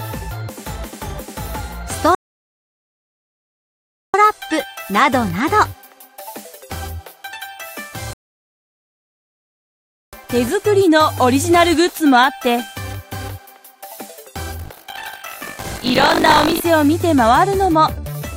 ストラップなどなど手作りのオリジナルグッズもあっていろんなお店を見て回るのも